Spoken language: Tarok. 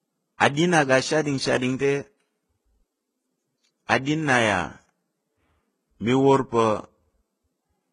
aɗin aga ashatɗing shatɗing te, aɗin nnà yà mi wor pa̱